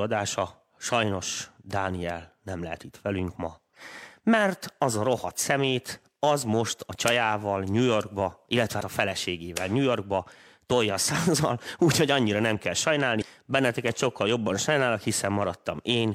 adása. Sajnos Dániel nem lehet itt velünk ma, mert az a rohadt szemét, az most a csajával New Yorkba, illetve a feleségével New Yorkba tolja a százal, úgyhogy annyira nem kell sajnálni. Benneteket sokkal jobban sajnálok, hiszen maradtam én